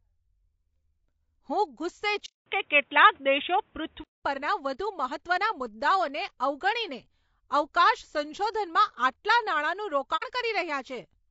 હું ગુસ્સે છું કે કેટલાક દેશો પૃથ્વી પરના વધુ મહત્ત્વના મુદ્દાઓને અવગણીને અવકાશ સંશોધનમાં આટલા નાણાંનું રોકાણ કરી રહ્યા છે.